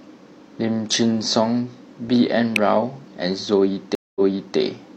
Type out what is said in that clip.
Lim Chin Siong B N Rao and Zoe Tay